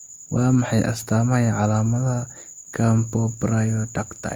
Waa maxay astaamaha iyo calaamadaha Camptobrachydactyly?